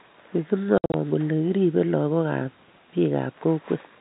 Kigimwowon kole kiribe lagook kab bikap kokwet